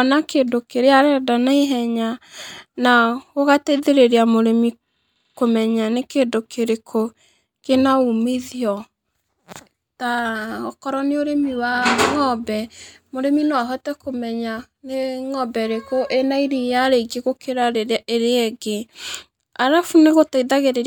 kũona kĩndũ kĩrĩa arenda na ihenya na gũgateithĩrĩria mũrĩmĩ kũmenya nĩ kĩndũ kĩrĩkũ kĩna umithio. Ta okorwo nĩ ũrĩmi wa ng'ombe, mũrĩmi no ahote kũmenya nĩ ng'ombe ĩrĩkũ ĩna iria rĩingĩ gũkĩra ĩrĩa ĩngĩ. Arabu nĩgũteithagĩrĩria